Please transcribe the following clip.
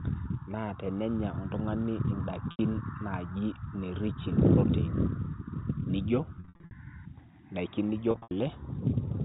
naa tenenya oltungani ndakin na rich in proteins nijo ndakin nijo kule,